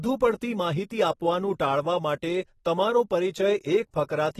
વધુ પડતી માહિતી આપવાનું ટાળવા માટે તમારો પરિચય એક ફકરાથી